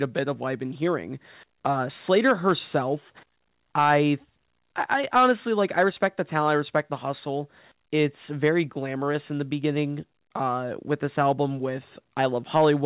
a bit of what i've been hearing uh, Slayyyter herself i i honestly like i respect the talent i respect the hustle it's very glamorous in the beginning uh, with this album with i love hollywood